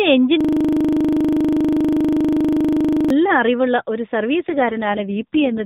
Engine നല്ല അറിവുള്ള ഒരു സർവീസുകാരൻ ആണ് വി.പി. എന്നതിൽ